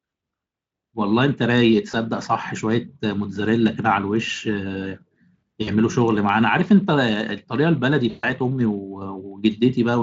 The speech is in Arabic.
والله انت رايق تصدق صح شويه موتزاريلا كده على الوش آه، يعملوا شغل معانا عارف انت الطريقه البلدي بتاعت امي و- وجدتي بقى